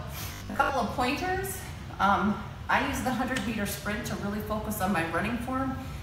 a couple of pointers. Um, I use the 100 meter sprint to really focus on my running form.